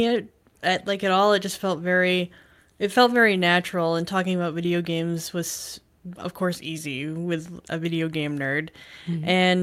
at, at like at all. It just felt very, it felt very natural. And talking about video games was, of course, easy with a video game nerd. Mm-hmm. And